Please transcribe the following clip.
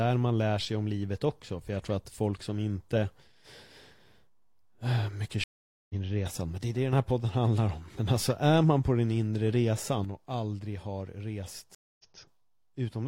där man lär sig om livet också. För jag tror att folk som inte Eh, mycket inre resan, men det är det den här podden handlar om. Men alltså är man på den inre resan och aldrig har rest